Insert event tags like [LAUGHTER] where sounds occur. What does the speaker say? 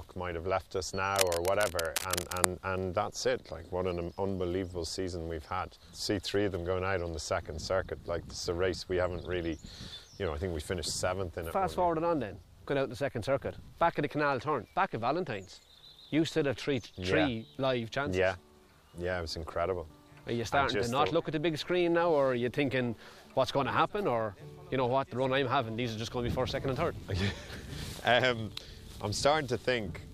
Luck might have left us now or whatever. And, and, and that's it. Like, what an unbelievable season we've had. See three of them going out on the second circuit. Like, it's a race we haven't really, you know, I think we finished seventh in it. Fast forward on then going out in the second circuit, back of the canal turn, back of Valentine's. You still have three, three yeah. live chances. Yeah, yeah, it was incredible. Are you starting to not look at the big screen now, or are you thinking what's going to happen, or you know what the run I'm having? These are just going to be first, second, and third. [LAUGHS] um, I'm starting to think,